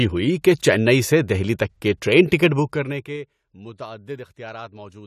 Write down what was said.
ہوئی کہ چنئی سے دہلی تک کے ٹرین ٹکٹ بک کرنے کے متعدد اختیارات موجود